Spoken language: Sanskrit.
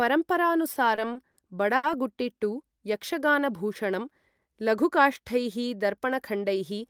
परम्परानुसारं बडागुटिट्टु यक्षगानभूषणं लघुकाष्ठैः, दर्पणखण्डैः,